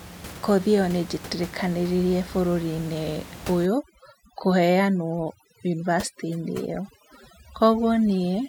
kothi ĩyo nĩ jĩtĩkanĩrĩrie bũrũri-inĩ ũyũ, kũheyanwo yunibacĩtĩ-inĩ ĩyo, koguo niĩ,